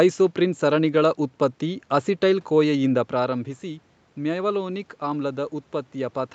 ಬಹುಐಸೊಪ್ರಿನ್ ಸರಣಿಗಳ ಉತ್ಪತ್ತಿ ಅಸಿಟೈಲ್ ಕೋಯೆಯಿಂದ ಪ್ರಾರಂಭಿಸಿ ಮ್ಯವಲೋನಿಕ್ ಆಮ್ಲದ ಉತ್ಪತ್ತಿಯ ಪಥ